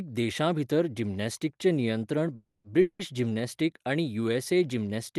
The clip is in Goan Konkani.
देशांभितर जिमनास्टीकचें नियंत्रण ब्रिटीश जिमनॅस्टीक आनी यूएसए जिमनॅस्टीक